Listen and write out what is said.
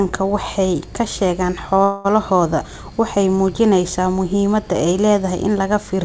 taranka waxay ka sheegaan xoolahooda waxay muujinaysaa muhiimadda ay leedahay in laga